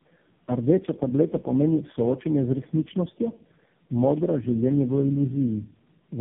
Rdeča tableta pomeni soočenje z resničnostjo, modra življenje v iluziji, v